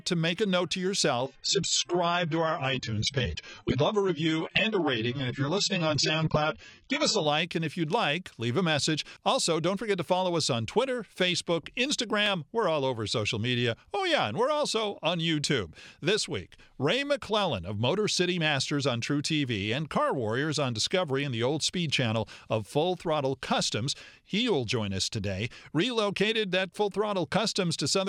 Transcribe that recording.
to make a note to yourself, subscribe to our iTunes page. We'd love a review and a rating. And if you're listening on SoundCloud, give us a like. And if you'd like, leave a message. Also, don't forget to follow us on Twitter, Facebook, Instagram. We're all over social media. Oh, yeah, and we're also on YouTube. This week, Ray McClellan of Motor City Masters on truTV and Car Warriors on Discovery and the Old Speed Channel of Full Throttle Customs. He'll join us today. Relocated that Full Throttle Customs to Southern